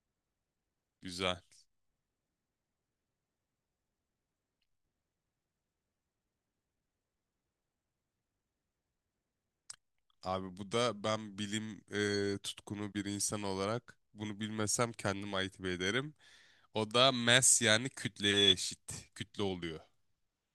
Güzel. Abi bu da ben bilim e, tutkunu bir insan olarak bunu bilmesem kendim ayıp ederim. O da mass yani kütleye eşit. Kütle oluyor.